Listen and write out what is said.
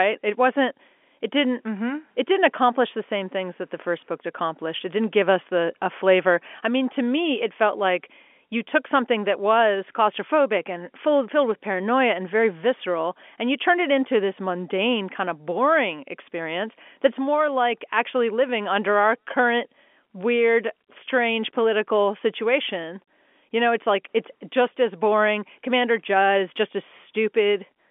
right? It wasn't. It didn't. Mm-hmm. It didn't accomplish the same things that the first book accomplished. It didn't give us the a flavor. I mean, to me, it felt like you took something that was claustrophobic and full, filled with paranoia and very visceral, and you turned it into this mundane, kind of boring experience that's more like actually living under our current weird, strange political situation. You know, it's like it's just as boring. Commander Judd is just as stupid